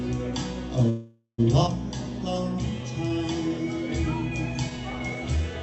for you a long, long